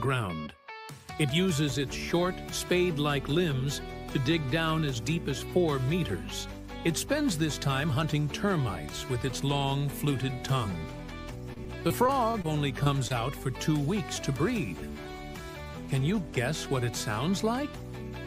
underground. It uses its short, spade-like limbs to dig down as deep as 4 meters. It spends this time hunting termites with its long, fluted tongue. The frog only comes out for two weeks to breed. Can you guess what it sounds like?